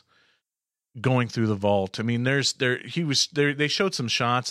going through the vault. I mean, there's there he was there. They showed some shots